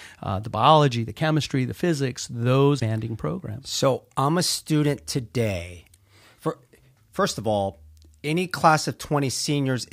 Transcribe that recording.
uh, the biology, the chemistry, the physics, those demanding programs. So I'm a student today. For, first of all, any class of 20 seniors,